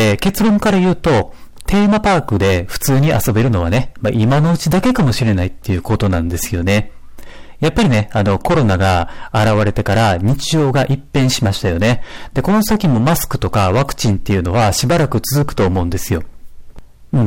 で、結論から言うと、テーマパークで普通に遊べるのはね、まあ、今のうちだけかもしれないっていうことなんですよね。やっぱりね、あのコロナが現れてから日常が一変しましたよね。で、この先もマスクとかワクチンっていうのはしばらく続くと思うんですよ。うん、